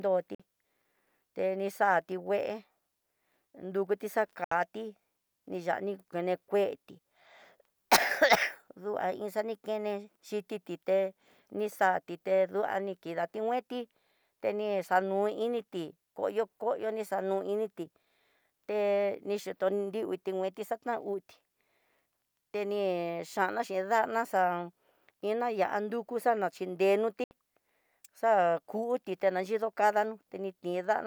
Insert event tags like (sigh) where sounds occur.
ndindoti tenixati ngue nrukuti xa'akati niyati tinikueti, (noise) ¡ajan ajan! Dua xan i kene xhiti té ni xati té nduati ni kidati neti, té xanu initi koyo koyo ni xano initi koyo koyo ni xanu initi té nixhito nrinuiti ngueti xa'á tan uti teni xhana xhin ndana xan ina yan dukuxana xhinrena, nuti xa kuti teya yido kanano teni tindana